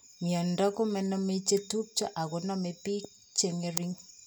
Miondo komename chetupcho ak koname piik cheng'ering'en